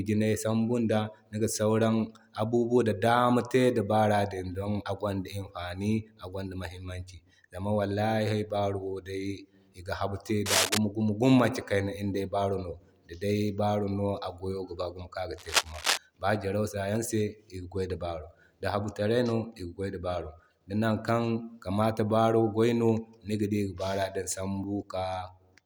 jinay sambun da niga sauran abubuwa da dama te da baara din don agwanda imfani agwanda muhimmanci. Zama wallahi baaro wo dai iga habu te da gumo gumo maki kayna inday baaro no. Di day baaro no a gwayo ga ba gumo kan aga te ki nwa. Ba jarau se anse iga gway da baro, di habu taray no iga gway da baaro, di nan kan kamata baaro gway no niga di iga baara sambu kika.